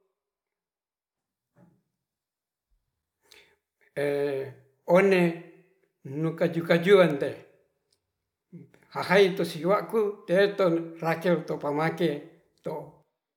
one nu kaju kajuan te hahaitu siwa'ku teton rakel to pamake to